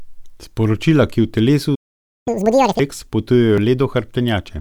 Sporočila, ki v telesu vzbudijo refleks, potujejo le do hrbtenjače.